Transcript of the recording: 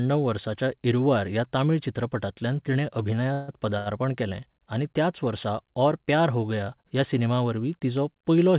वर्साच्या इरुवार ह्या तमिळ चित्रपटांतल्यान तिणें अभिनयांत पदार्पण केलें आनी त्याच वर्सा 'और प्यार हो गया' ह्या सिनेमावरवीं तिचो पयलो